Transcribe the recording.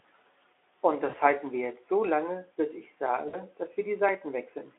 Und das halten wir jetzt so lange, bis ich sage, dass wir die Seiten wechseln.